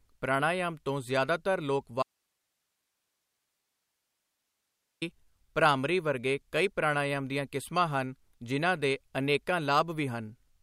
ਪ੍ਰਾਣਾਯਾਮ ਤੋਂ ਜ਼ਿਆਦਾਤਰ ਲੋਕ ਭ੍ਰਾਮਰੀ ਵਰਗੇ ਕਈ ਪ੍ਰਾਣਾਯਾਮ ਦੀਆਂ ਕਿਸਮਾਂ ਹਨ, ਜਿਨ੍ਹਾਂ ਦੇ ਅਨੇਕਾਂ ਲਾਭ ਵੀ ਹਨ।